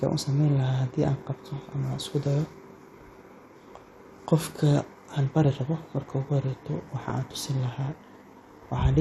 ann u samayn lahaa hadd aan qabto ama usku dayo, qofka aan bari rabo marka ugu horayto waxaan tusin lahaa, waxaa